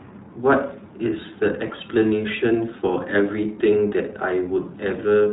what is the explanation for everything that I would ever